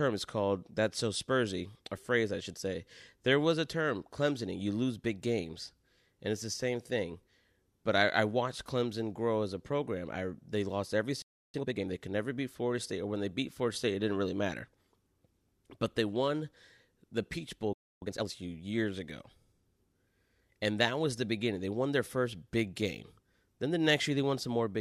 it's called that's so Spursy a phrase I should say. There was a term Clemsoning you lose big games, and it's the same thing. But I, I watched Clemson grow as a program. I they lost every single big game. They could never beat Florida State, or when they beat Florida State, it didn't really matter. But they won the Peach Bowl against LSU years ago. And that was the beginning. They won their first big game. Then the next year, they won some more big